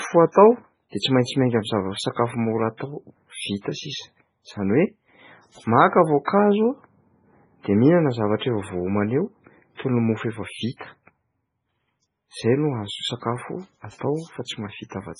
atao dia tsy maintsy miainga am'zava- sakafo mora atao, vita sisa. Zany hoe maka voankazo de mihinana zavatra efa voaomana eo toy ny mofo efa vita. Zay no azo sakafo atao fa tsy mahavita afa-tsy